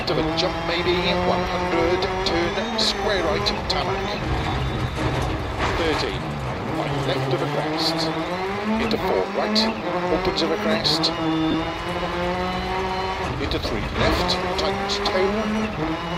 of a jump maybe. 100. Turn. Square right. Tarmac. 30 right left of a crest, into 4 right, opens of a crest, into 3 left, tight tail.